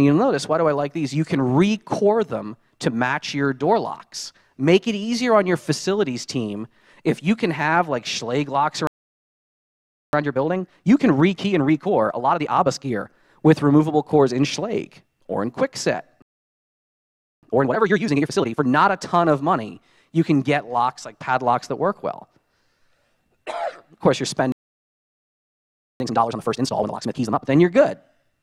you'll notice, why do I like these? You can recore them to match your door locks. Make it easier on your facilities team. If you can have like Schlage locks around your building, you can rekey and recore a lot of the ABUS gear with removable cores in Schlage or in Kwikset or in whatever you're using at your facility for not a ton of money. You can get locks like padlocks that work well. of course, you're spending some dollars on the first install when the locksmith keys them up, but then you're good.